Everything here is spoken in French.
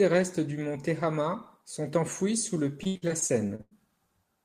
des restes du mont Tehama sont enfouis sous le pic Lassen.